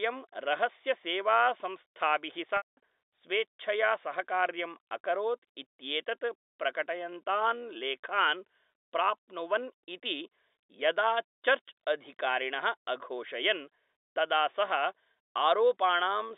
रहस्यसेवासंस्थाभिः सह स्वेच्छया सहकार्यम् अकरोत् इत्येतत् प्रकटयन्तान् लेखान् प्राप्नुवन् इति यदा चर्च् अधिकारिणः अघोषयन् तदा सः आरोपाणां